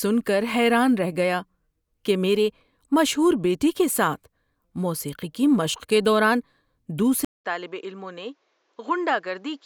سن کر حیران رہ گیا کہ میرے مشہور بیٹے کے ساتھ موسیقی کی مشق کے دوران دوسرے طالب علموں نے غنڈہ گردی